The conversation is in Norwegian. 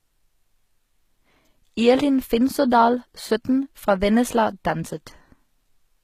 Irlin Finsådal, 17, fra Vennesla danset.